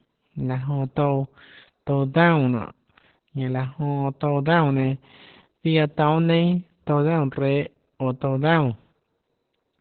nonê laã jonã touã touã daúnã nonê ñanã laã jonã touã daúnã nenã ziaã toúnâ neinâ touã daúnã rehå oå touã daúnã